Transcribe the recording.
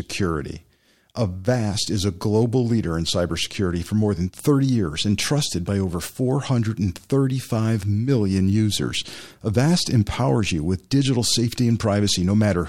Avast is a global leader in cybersecurity for more than 30 years and trusted by over 435 million users. Avast empowers you with digital safety and privacy no matter